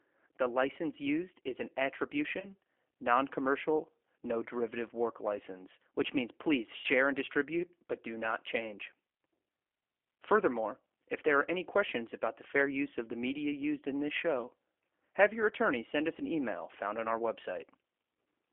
The license used is an attribution, non commercial, no derivative work license, which means please share and distribute, but do not change. Furthermore, if there are any questions about the fair use of the media used in this show, have your attorney send us an email found on our website.